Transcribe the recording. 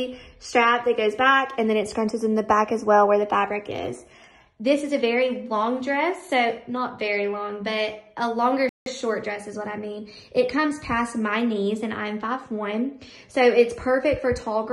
strap that goes back and then it scrunches in the back as well where the fabric is. This is a very long dress, so not very long, but a longer short dress is what I mean. It comes past my knees and I'm 5'1", so it's perfect for tall